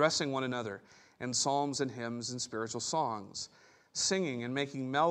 addressing one another in psalms and hymns and spiritual songs, singing and making melody